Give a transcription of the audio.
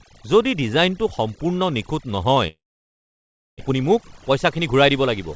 যদি ডিজাইনটো সম্পূৰ্ণ নিখুঁত নহয়, আপুনি মোক পইচাখিনি ঘূৰাই দিব লাগিব।